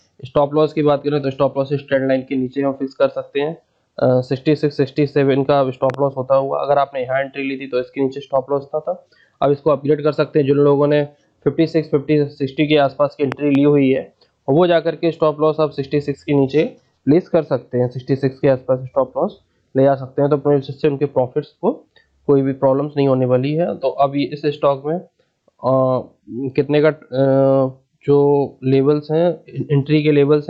stop loss की बात करें तो स्टॉप लॉस स्टैंड लाइन के नीचे हम फिक्स कर सकते हैं सिक्सटी सिक्स सिक्सटी सेवन का स्टॉप लॉस होता हुआ अगर आपने यहाँ एंट्री ली थी तो इसके नीचे स्टॉप लॉस था, था अब इसको अपग्रेड कर सकते हैं जिन लोगों ने फिफ्टी सिक्स फिफ्टी सिक्सटी के आसपास की एंट्री ली हुई है वो जा करके स्टॉप लॉस अब सिक्सटी सिक्स के नीचे प्लेस कर सकते हैं 66 के आसपास स्टॉप लॉस ले जा सकते हैं तो अपने इससे उनके प्रॉफिट्स को कोई भी प्रॉब्लम्स नहीं होने वाली है तो अब इस स्टॉक में आ, कितने का जो लेवल्स हैं एंट्री के लेवल्स